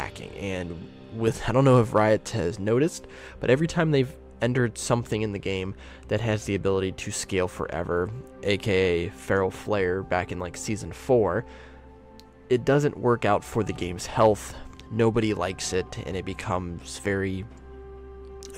stacking. And with I don't know if Riot has noticed, but every time they've entered something in the game that has the ability to scale forever, aka Feral Flare back in like season 4. It doesn't work out for the game's health. Nobody likes it and it becomes very